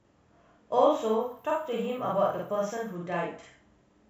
also talk to him about the person who died